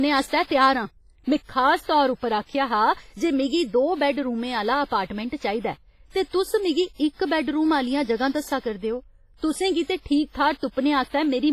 आस्तै त्यार आं। में खास तौर उप्पर आखेआ हा जे मिगी दो बैड्डरूमें आह्‌ला अपार्टमैंट चाहिदा ऐ, ते तुस मिगी इक बैड्डरूम आह्लियां जगहां दस्सा करदे ओ। तुसें गी ते ठीक थाह्‌र तुप्पने आस्तै मेरी